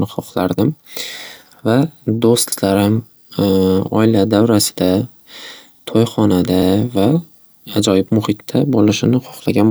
xohlardim va do'stlarim oila, davrasida toyxonada va ajoyib muhitda bo'lishini xohlagan